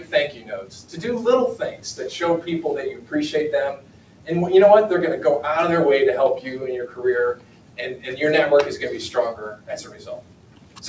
thank you notes, to do little things that show people that you appreciate them. And you know what? They're going to go out of their way to help you in your career, and, and your network is going to be stronger as a result. So